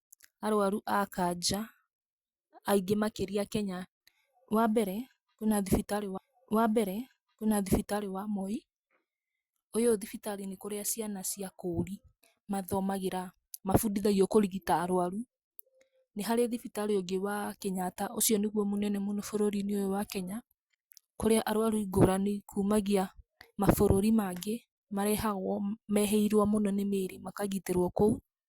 arũaru a kanja aingĩ makĩria Kenya, wa mbere kwĩna thibitarĩ wa Moi. Ũyũ thibitarĩ nĩ kũrĩa ciana cia kũũri mathomagĩra, mabundithagio kũrigita arũaru. Nĩ harĩ thibitarĩ ũngĩ wa Kenyatta, ũcio nĩguo mũnene mũno bũrũri-inĩ wa Kenya, kũrĩa arũaru ngũrani kuumagia nginya mabũrũri mangĩ marehagwo meĩhĩirwo mũno nĩ mĩĩrĩ makagitĩrwo kũu,